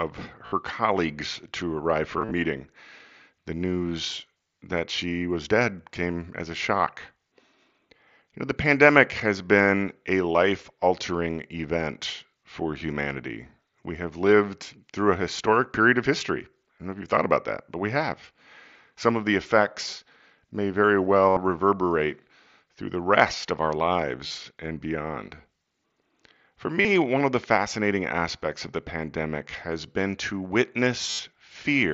of her colleagues to arrive for a meeting. The news that she was dead came as a shock. You know, the pandemic has been a life altering event for humanity. We have lived through a historic period of history. I don't know if you've thought about that, but we have. Some of the effects may very well reverberate through the rest of our lives and beyond. For me, one of the fascinating aspects of the pandemic has been to witness fear